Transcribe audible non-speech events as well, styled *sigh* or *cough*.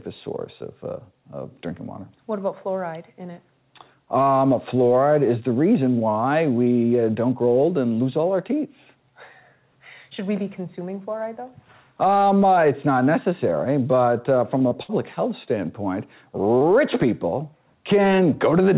safest source of, uh, of drinking water. What about fluoride in it? Um, fluoride is the reason why we uh, don't grow old and lose all our teeth. *laughs* Should we be consuming fluoride though? Um, uh, it's not necessary, but uh, from a public health standpoint, rich people can go to the